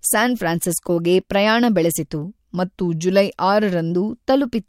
San ಫ್ರಾನ್ಸಿಸ್ಕೋಗೆ ಪ್ರಯಾಣ ಬೆಳೆಸಿತು ಮತ್ತು ಜುಲೈ ಆರರಂದು ತಲುಪಿತು.